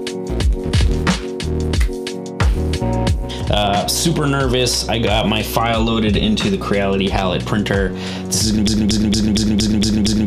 Uh, super nervous. I got my file loaded into the Creality Halot printer. This is gonna be